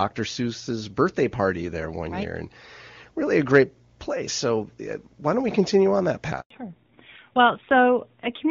dr seuss's birthday party there one right. year and really a great place. So uh, why don't we continue on that path? Sure. Well, so at uh,